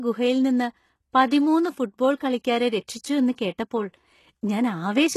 ഗുഹയിൽ നിന്ന് പതിമൂന്ന് ഫുട്ബോൾ കാളിക്കാരെ രക്ഷിച്ചു എന്ന് കേട്ടപ്പോൾ ഞാൻ